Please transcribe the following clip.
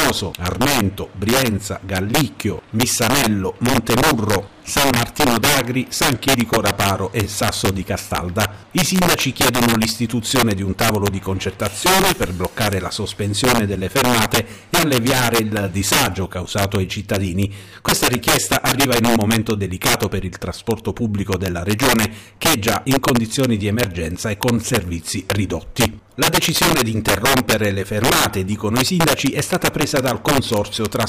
Armento, Brienza, Gallicchio, Missanello, Montemurro, San Martino d'Agri, San Chirico Raparo e Sasso di Castalda. I sindaci chiedono l'istituzione di un tavolo di concertazione per bloccare la sospensione delle fermate e alleviare il disagio causato ai cittadini. Questa richiesta arriva in un momento delicato per il trasporto pubblico della regione, che è già in condizioni di emergenza e con servizi ridotti. La decisione di interrompere le fermate, dicono i sindaci, è stata presa dal Consorzio